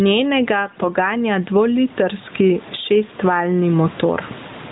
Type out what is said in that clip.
Njenega poganja dvolitrski šestvaljni motor.